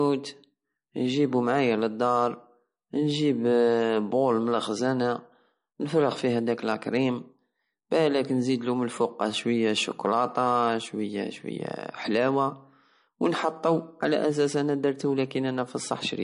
يجيبو معاية لدار نجيب بول من لغزانة نفرغ فيه داك لاكريم بالاك نزيدلو لفوقة شوية شوكلاطة شوية شوية- حلاوة ونحطو على أساس درتو ولاكن أنا في الصح